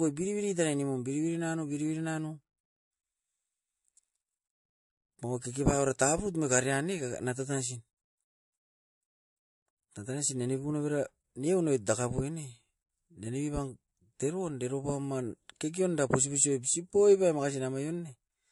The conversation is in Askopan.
ibiri biri terai nimun biribiri nanao, biribiiri nanao maua kekepau ratabut magarian ne natata nasin. Tatanasin anikun avera niunoit taka pun ne, dan wibang deroun, deropam man kikionda posi posit sipoibe makasi namaion ne,